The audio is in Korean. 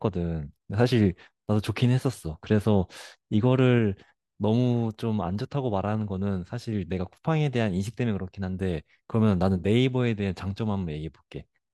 했거든. 근데 사실 나도 좋긴 했었어. 그래서 이거를 너무 좀 안 좋다고 말하는 거는 사실 내가 쿠팡에 대한 인식 때문에 그렇긴 한데 그러면 나는 네이버에 대한 장점 한번 얘기해 볼게.